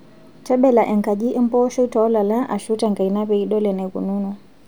Tebela enkaji empooshoi toolala Ashu tenkaina pee idol enikununo